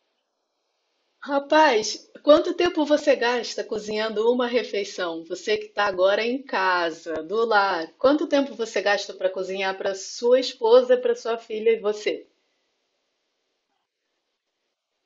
Rapaz, quanto tempo você gasta cozinhando uma refeição? Você que está agora em casa, do lar, quanto tempo você gasta para cozinhar para sua esposa, para sua filha e você?